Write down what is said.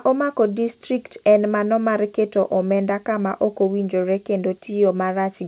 omako distrikt en maro mar keto omenda kama okowinjore kendo tiyo marach